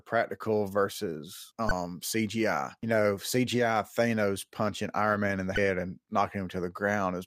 practical versus um CGI. You know, CGI Thanos punching Iron Man in the head and knocking him to the ground is